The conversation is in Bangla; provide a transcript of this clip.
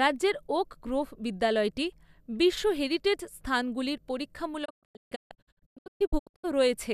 রাজ্যের ওক গ্রোভ বিদ্যালয়টি বিশ্ব হেরিটেজ স্থানগুলির পরীক্ষামূলক তালিকায় নথিভুক্ত রয়েছে।